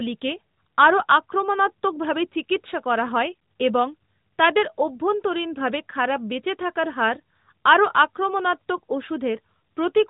আরও আক্রমনাত্মকভাবে চিকিৎসা করা হয় এবং তাদের অভ্যন্তরীণভাবে খারাপ বেঁচে থাকার হার আরও আক্রমণাত্মক ওষুধের প্রতিকূল